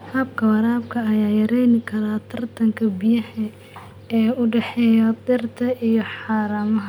Habka waraabka ayaa yarayn kara tartanka biyaha ee u dhexeeya dhirta iyo haramaha.